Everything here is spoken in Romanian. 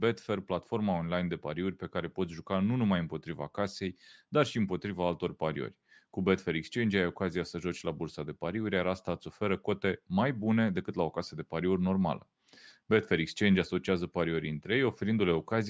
Betfair, platforma online de pariuri pe care poți juca nu numai împotriva casei, dar și împotriva altor pariuri. Cu Betfair Exchange ai ocazia să joci la bursa de pariuri, iar asta îți oferă cote mai bune decât la o casă de pariuri normală. Betfair Exchange asociază pariorii între ei, oferindu-le ocazia